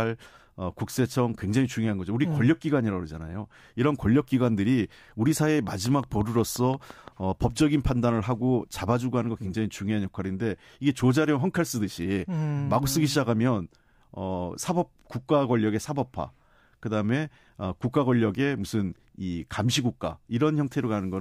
어, 국세청 굉장히 중요한 거죠. 우리 음. 권력기관이라고 그러잖아요. 이런 권력기관들이 우리 사회의 마지막 보루로서 어, 법적인 판단을 하고 잡아주고 하는 거 굉장히 중요한 역할인데 이게 조자룡 헝칼 쓰듯이 음. 마구 쓰기 시작하면 어, 사법, 국가 권력의 사법화, 그다음에 어 국가 권력의 무슨 이 감시 국가 이런 형태로 가는